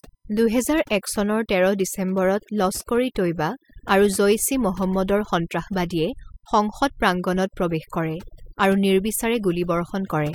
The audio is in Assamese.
দুহেজাৰ এক চনৰ তেৰ ডিচেম্বৰত লস্কৰ ই তৈবা আৰু জঈছ ই মহম্মদৰ সন্ত্ৰাসবাদীয়ে সংসদ প্ৰাংগণত প্ৰৱেশ কৰে আৰু নিৰ্বিচাৰে গুলীবৰ্ষণ কৰে।